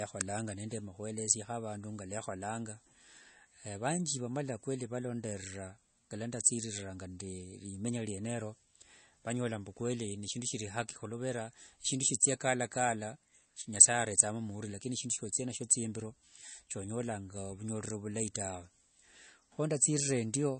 ngelwaholanga nendema huelezaho avandu ngelwaeholanga, naye vanji kweli vaamala valondorera ngalwa ndatsiriranga nde rimenya riene erio, nivanyola mbu kweli neshindu shiri haki huvera eshindu shitsia kala kala nyasaye aretsamo muuru, lakini shindu shiotsianasio tsimbiro soonyolanga vunyorero vulayi tawe. Ho ndatsirira endio